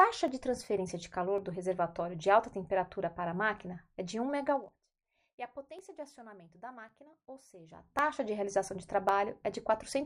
taxa de transferência de calor do reservatório de alta temperatura para a máquina é de 1 MW. E a potência de acionamento da máquina, ou seja, a taxa de realização de trabalho, é de 450